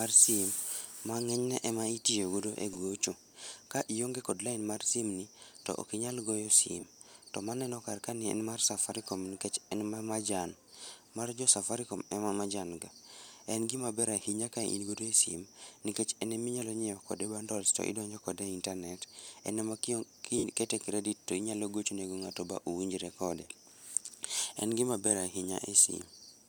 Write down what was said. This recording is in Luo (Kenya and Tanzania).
mar sim ma ng'eny ne ema itiyo godo e gocho. Ka ionge gi lain mar simni to ok inyal goyo sim. To maneno kar kaeni en mara Safaricom nikech omanjan. Mar jo Safaricom en omajan ga, en gima ber ahinya ka in godo e sim nikech en ema inyalo nyiewo kode bundle to idonjo kode e internet, in ema ka ikete credit to inyalo gocho ne go ng'ato to unyalo winjore kode. En gima ber ahinya e sim.